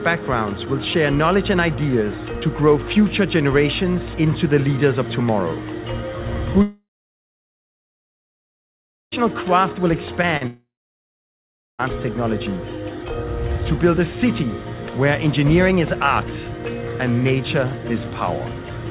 backgrounds will share knowledge and ideas to grow future generations into the leaders of tomorrow. traditional craft will expand advanced technology. To build a city where engineering is art and nature is power.